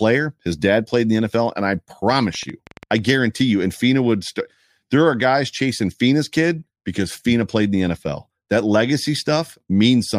player. His dad played in the NFL, and I promise you, I guarantee you, and Fina would. St- there are guys chasing Fina's kid because Fina played in the NFL. That legacy stuff means